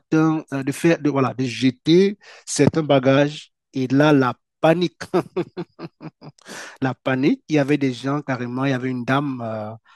certains, euh, de faire, de, voilà, de jeter certains bagages. Et là, la panique, la panique. Il y avait des gens carrément, il y avait une dame euh,